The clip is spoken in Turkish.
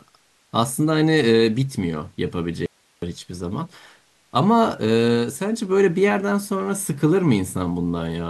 aslında hani e, bitmiyor yapabileceğin hiçbir zaman. Ama e, sence böyle bir yerden sonra sıkılır mı insan bundan ya?